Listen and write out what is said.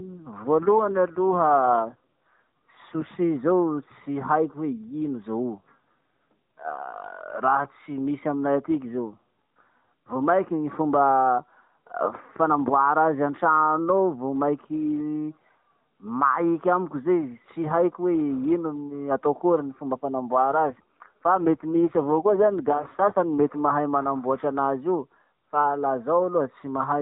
Voalohany aloha, sushi zao tsy haiko hoe ino zao. Raha tsy misy aminay atiky zao. Vomaiky gny fomba fanamboara azy antrano ao vomaiky maiky amiko zay. Tsy haiko hoe ino ny- atao akory ny fomba fanamboara azy. Fa mety misy avao koa zany gasy sasany mety mahay manamboatry anazy io fa la zaho aloha tsy mahay